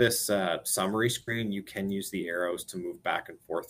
this uh, summary screen, you can use the arrows to move back and forth